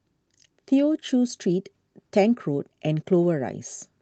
Tew Chew Street Tank Road and Clover Rise